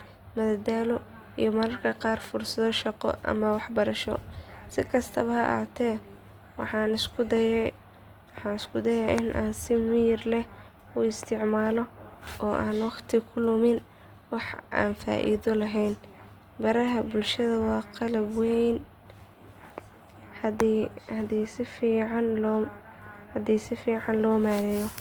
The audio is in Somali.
madadaalo, iyo mararka qaar fursado shaqo ama waxbarasho. Si kastaba ha ahaatee waxaan isku dayaa in aan si miyir leh u isticmaalo oo aan waqtiga ku lumin wax aan faa’iido lahayn. Baraha bulshada waa qalab weyn haddii si fiican loo maareeyo.